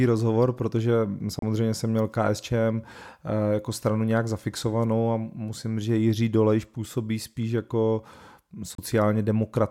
rozhovor, protože samozřejmě jsem měl KSČM eh, jako stranu nějak zafixovanou a musím říct, že Jiří Dolejš působí spíš jako sociálně demokratický